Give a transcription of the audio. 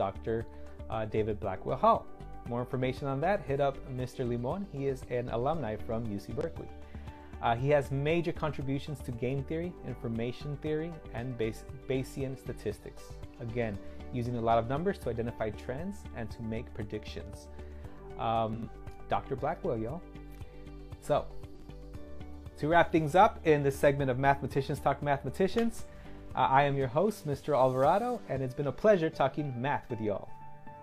Dr. Uh, David Blackwell Hall. More information on that, hit up Mr. Limon. He is an alumni from UC Berkeley. Uh, he has major contributions to game theory, information theory, and Bayes Bayesian statistics. Again, using a lot of numbers to identify trends and to make predictions. Um, Dr. Blackwell, y'all. So, to wrap things up in this segment of Mathematicians Talk Mathematicians, uh, I am your host, Mr. Alvarado, and it's been a pleasure talking math with y'all.